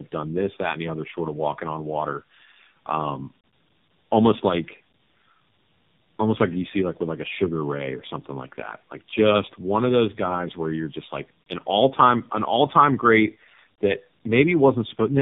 have done this that and the other short of walking on water um, almost like almost like you see like with like a sugar ray or something like that like just one of those guys where you're just like an all-time an all-time great that maybe wasn't supposed.